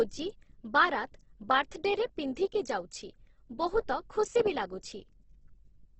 ଭୋଜି, ବାରାତ୍‌, ବାର୍ଥ-ଡେରେ ପିନ୍ଧିକି ଯାଉଛି, ବହୁତ ଖୁସି ବି ଲାଗୁଛି ।